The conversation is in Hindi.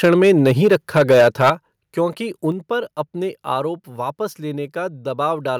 में नहीं रखा गया था, क्योंकि उन पर अपने आरोप वापस लेने का दबाव डाला